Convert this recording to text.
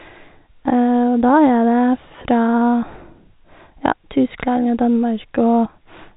Og da er det fra, ja, Tyskland og Danmark og